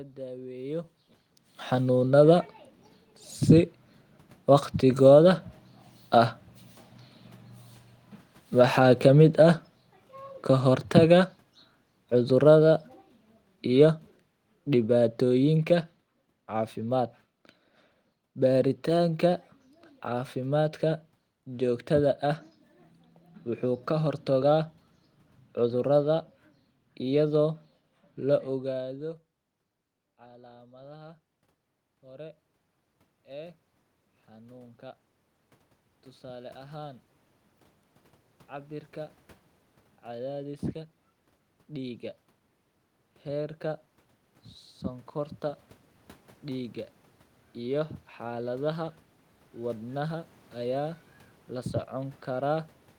ladaweyo xanunadha si waqtigodha ah, waxaa kamiid ah kahortaga cudhuraada iyo diwatoyinka cafimaad beeritanka cafimaadka jogtadha ah waxuu ka hortaga cudhuraada iyadho la ogadho calamaadaha hore ee xanunka tisale ahan cabirka cadhadiska diga heerka sonkorta diga iyo xalaada wadnaha aya lasoconi karaa